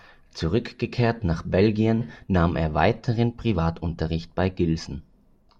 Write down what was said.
Zurückgekehrt nach Belgien nahm er weiteren Privatunterricht bei Gilson.